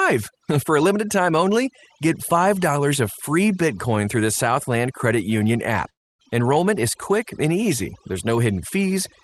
five. For a limited time only, get $5 of free Bitcoin through the Southland Credit Union app. Enrollment is quick and easy, there's no hidden fees,